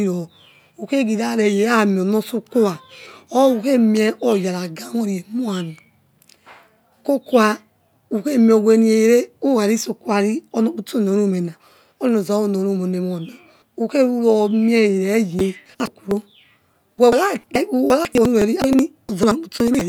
niro ukhesimre yene omon stsokowa or ukenie oyangpamori enoiami koko wa ukhe miuwere ura visoko ari nokposant orument oni ranso na rorymeoni emo na ekhenuro muse